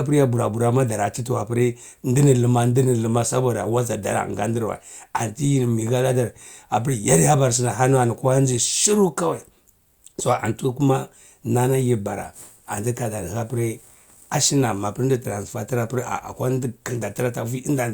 hapr ya bra bra ma dara titiwa apri ndai luma ndai luma aka soboda wafa daran gan diriwa antiyi miyi haladar api yadiya bara snam ahani waeni kowa nzi shiru kawai so anti kuma nanna yi bara andikaka apri asina map indi transfer tra apri a’a akwan diklata na akwa vi ndani